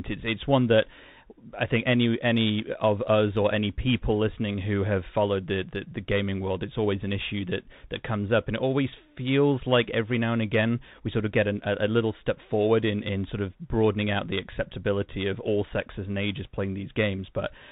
It's it's one that I think any any of us or any people listening who have followed the, the, the, gaming world, it's always an issue that, that comes up, and it always feels like every now and again we sort of get an, a, a, little step forward in, in sort of broadening out the acceptability of all sexes and ages playing these games. But